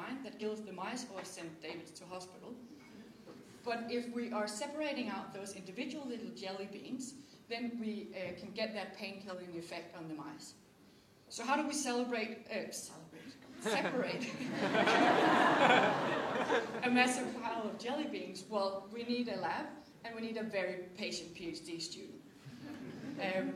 that kills the mice or sent David to hospital. But if we are separating out those individual little jelly beans, then we uh, can get that pain-killing effect on the mice. So how do we celebrate, uh, celebrate, separate a massive pile of jelly beans? Well, we need a lab, and we need a very patient PhD student. Um,